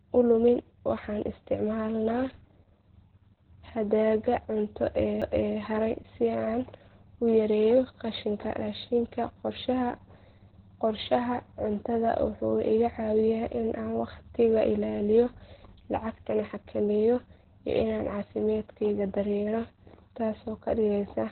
u lumin waxaan isticmaalnaa hadhaaga cunto ee haray si aan u yareeyo qashinka raashinka qorshaha cuntada wuxuu iga caawiyaa inaan waqtiga ilaaliyo lacagta xakameeyo iyo inaan caafimaadkayga daryeelo taasoo ka dhigaysa